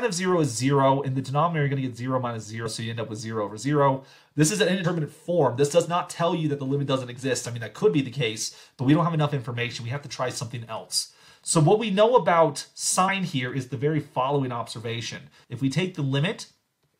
of 0 is 0, and the denominator you're going to get 0 minus 0, so you end up with 0 over 0. This is an indeterminate form. This does not tell you that the limit doesn't exist. I mean, that could be the case, but we don't have enough information. We have to try something else. So what we know about sine here is the very following observation. If we take the limit